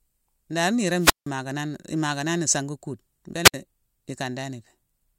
ndari niiroone imaakanani-imaakanani sangi kuudena. Mbélé ikandan ifé.